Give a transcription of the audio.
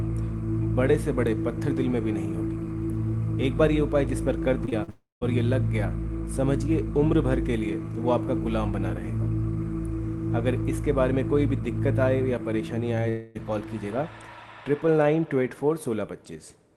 बड़े से बड़े पत्थर दिल में भी नहीं होगी एक बार ये उपाय जिस पर कर दिया और ये लग गया समझिए उम्र भर के लिए वो आपका गुलाम बना रहेगा अगर इसके बारे में कोई भी दिक्कत आए या परेशानी आए कॉल कीजिएगा triple nine two eight four सोलह पच्चीस